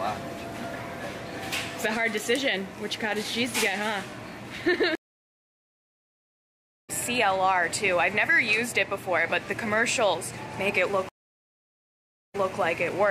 left. It's a hard decision which cottage cheese to get, huh? CLR too. I've never used it before, but the commercials make it look like it